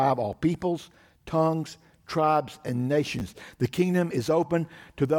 5 all peoples, tongues, tribes, and nations. The kingdom is open to